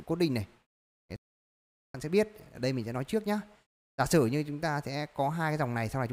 coding này bạn sẽ biết đây mình sẽ nói trước nhá giả sử như chúng ta sẽ có hai cái dòng này sau này chúng